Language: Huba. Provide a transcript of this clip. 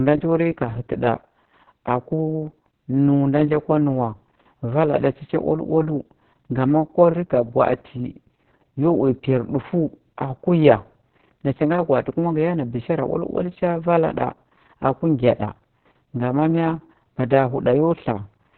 nda njo rika hətə ɗa aku nəu nda njo kwa nəuwa vala ɗa tə cha oaloaləu gama kwa rika gwa atə yo uya piyarɗufəu aku ya nacha nga gwa atə kuma ngə ya na kuma bishara oaloal cha vala aku ngya ɗa gama mya mada huɗa yo tla